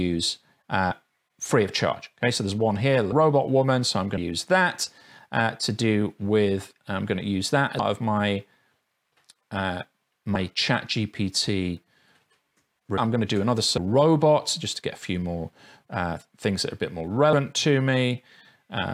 use uh, free of charge. Okay, so there's one here that robot woman, so I'm going use that uh, to do with, I'm going to use that as part of my, uh, my chat GPT I'm going to do another search robots just to get a few more uh, things that are a bit more relevant to me. Uh,